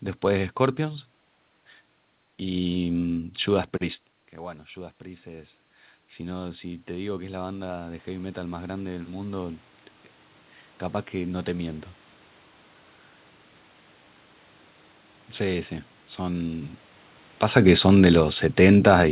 después Scorpions. y mm, Judas Priest, que bueno, Judas Priest es, si no, si te digo que es la banda de heavy metal más grande del mundo, capaz que no te miento. Sí, sí, son, pasa que son de los 70